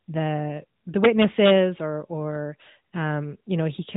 the the witnesses or or um, you know he